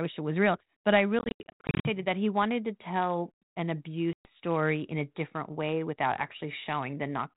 wish it was real. But I really hmm. appreciated that he wanted to tell an abuse story in a different way without actually showing the knockdown